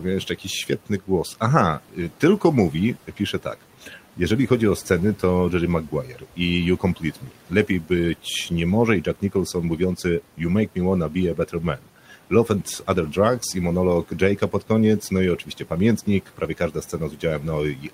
miałem jeszcze jakiś świetny głos. Aha, y, tylko mówi, pisze tak. Jeżeli chodzi o sceny, to Jerry Maguire i You Complete Me. Lepiej być nie może i Jack Nicholson mówiący You make me wanna be a better man. Love and Other Drugs i monolog Jake'a pod koniec, no i oczywiście pamiętnik, prawie każda scena z udziałem Noe i